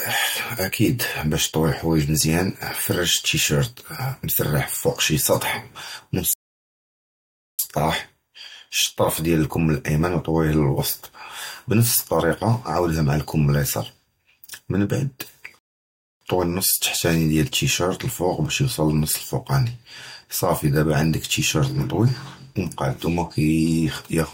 אַכֵּיד, בַּשּׁ תְּטַווּי אֶל-חֻוַאיִּיג מְזִיּאַנָאן, פַּרְשׁ אֶל-טִישִׁירְט מִסְרַח עַל שִׁי סַּטַח מֻסְטַח, אֶל-שַּׁטַּאפ דִיָּאל אֶל-קַּם אֶל-אֵימִין, טַווּה לַל-מּוּסְט וּבְנְפְס אֶל-טְּרִיקָה, עַאוּדְהָּ עִם אֶל-קַּם אֶל-אִסְמַר, מִנְּבַּעְד אַטְּוִי אֶל-נַס אֶל-תַּחְתָאנִי דִיָּאל אֶל-טִישִׁירְט לַעְלָא, בְּשׁ שׁ יִוֹּסֵל לַנַּס אֶל-פוּקַּאנִי, סַפִּי, דַּאבָּא עַנְדְכּ טִישִׁירְט מְטַווּי וּמְקַדּ, וּמַכַּאיְחַדְּשׁ